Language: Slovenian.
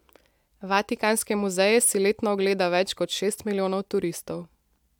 Vatikanske muzeje si letno ogleda več kot šest milijonov turistov.